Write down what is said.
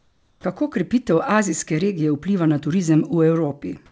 Kako krepitev azijske regije vpliva na turizem v Evropi?